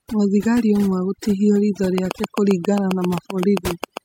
Mũthigari ũmwe gutihio ritho rĩake kũringana na maborithi